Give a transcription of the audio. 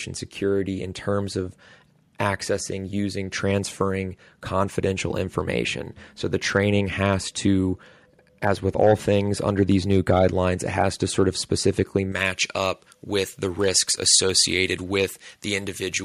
security, in terms of accessing, using, transferring confidential information. So the training has to as with all things under these new guidelines, it has to sort of specifically match up with the risks associated with the individual,